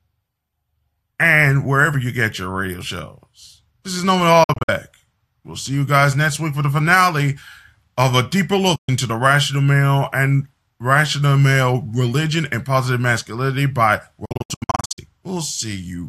and wherever you get your radio shows. This is Norman Hallback. We'll see you guys next week for the finale of a deeper look into the rational male and rational male religion and positive masculinity by Rollo Tomassi. We'll see you